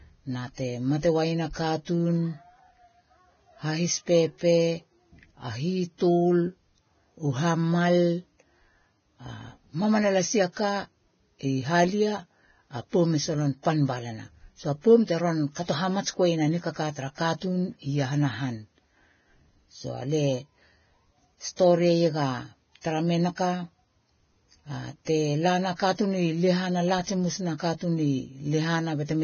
na te mate weiena katun, hahispepe. a hitul. u hamal a mamana lasi a ka i halia a pom e solon pan balana. So. a pom teron kato hamatsku eiena nikaka tra katun i iahana han. so alia stori eieg ga. tra menaka. a telana katun i lehana. la tsimus. na katun i lehana ban te mi